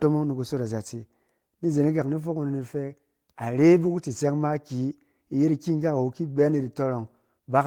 kutomong ni kusot azatse. Ni zen ikak ni fok banet fɛ are bi kutsitsɛng makiyi. I yet ikyɛng kak awo, ki i bɛ anet itɔrɔng bakat